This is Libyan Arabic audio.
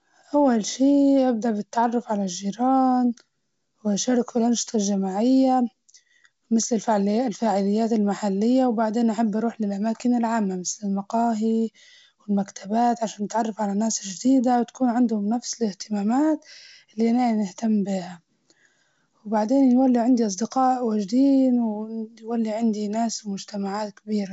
أول شي أبدأ بالتعرف على الجيران وأشاركه الأنشطة الجماعية مسل الفعل- الفعاليات المحلية وبعدين أحب أروح للأماكن العامة مسل المقاهي والمكتبات عشان أتعرف على ناس جديدة وتكون عندهم نفس الاهتمامات اللي إنا نهتم بيها، وبعدين نولي عندي أصدقاء واجدين ون- نولي عندي ناس مجتمعات كبيرة